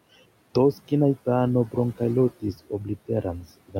Tos kinaitano bronchiolitis obliterans